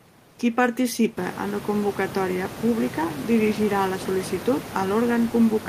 Qui participe en la convocatòria pública dirigirà la sol·licitud a l'òrgan convocant.